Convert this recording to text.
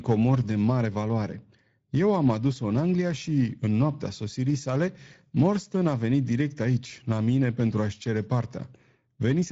comori de mare valoare. Eu am adus-o în Anglia și, în noaptea sosirii sale, Morstan a venit direct aici, la mine, pentru a-și cere partea venise